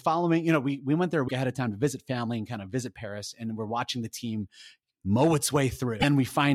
following, you know, we we went there a ahead of time to visit family and kind of visit Paris and we're watching the team mow its way through. then we find